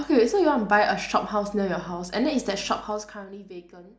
okay so you want to buy a shophouse near your house and then is that shophouse currently vacant